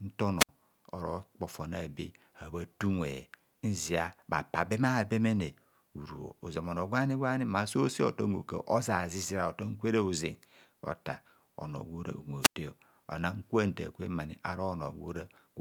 nto nor oro kpor fon abe habha te unwe nzi a bhapa abemabemene uru ozoma onor gwani gwani ma so se hotom okar sa zizira hotom kwere hozeotar onor gwora unwe hote ona nkantar kwenere ara ono gwora